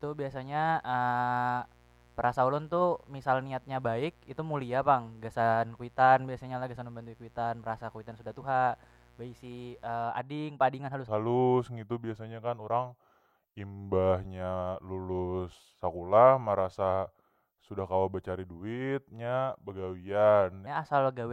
ngitu biasanya perasa ulun tu misal niatnya baik itu mulia pang gasan kuitan biasanya gasan membantu kuitan merasa kuitan sudah tuha beisi ading pa adingnya halus- halus ngitu biasanya kan urang imbahnya lulus sekulah merasa sudah kawa becari duit nya begawian asal